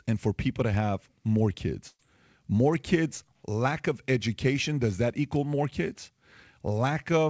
and for people to have more kids. More kids, lack of education, does that equal more kids? lack